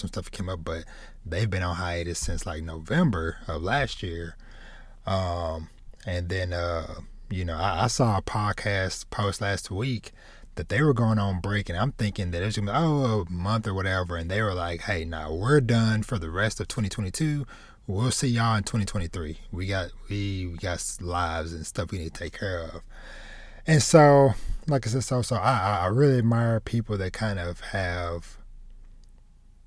some stuff came up. But they've been on hiatus since like November of last year. Um, and then uh, you know, I, I, saw a podcast post last week that they were going on break, and I'm thinking that it's gonna be oh a month or whatever, and they were like, hey, now nah, we're done for the rest of 2022. We'll see y'all in 2023. We got we, we got lives and stuff we need to take care of, and so like I said, so so I I really admire people that kind of have